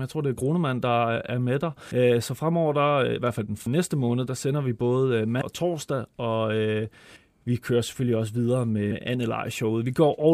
jeg tror, det er Grunemann, der er med dig. Øh, så fremover, der, øh, i hvert fald den, næste måned, der sender vi både øh, mandag og torsdag, og... Øh, vi kører selvfølgelig også videre med, med Anne leij showet Vi går